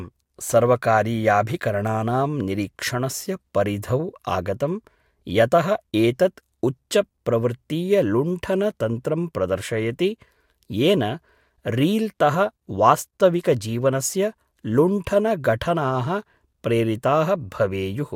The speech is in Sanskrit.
सर्वकारीयाभिकरणानां निरीक्षणस्य परिधौ आगतम्, यतः एतत् उच्चप्रवृत्तीयलुण्ठनतन्त्रं प्रदर्शयति, येन रील् तः वास्तविकजीवनस्य लुण्ठनघटनाः प्रेरिताः भवेयुः।